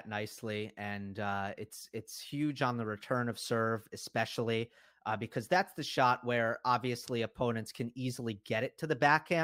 nicely, and uh, it's it's huge on the return of serve, especially uh, because that's the shot where obviously opponents can easily get it to the backhand.